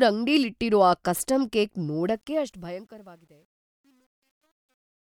ಅಂಗ್ಡಿಲಿಟ್ಟಿರೋ ಆ custom cake ನೋಡಕ್ಕೇ ಅಷ್ಟ್ ಭಯಂಕರ್ವಾಗಿದೆ, ಇನ್ನು ತಿನ್ನೋಕ್‌ ಹೇಗಿರತ್ತೋ!